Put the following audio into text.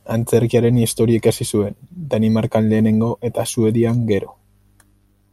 Antzerkiaren Historia ikasi zuen, Danimarkan lehenengo eta Suedian gero.